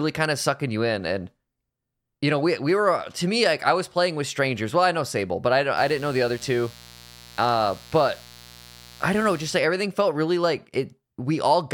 really kind of sucking you in. And you know, we we were uh, to me like I was playing with strangers. Well, I know Sable, but I don't, I didn't know the other two. Uh, but I don't know, just like everything felt really like it. We all